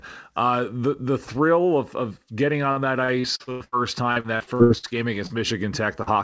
Uh, the the thrill of, of getting on that ice for the first time in that first game against Michigan Tech, the Hockey